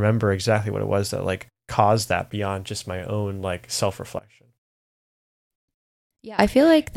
remember exactly what it was that like caused that beyond just my own like self-reflection yeah i feel like